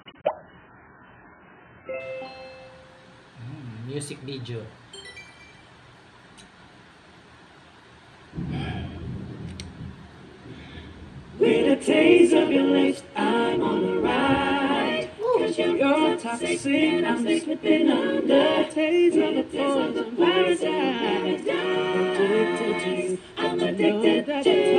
music video With the taste of your lips, I'm on a ride. Cause you're, you're toxic, and I'm slipping under. Taste of the poison parasite. paradise. I'm addicted to you.